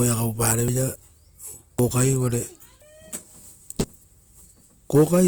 gaupa reveira kokai uvare kokai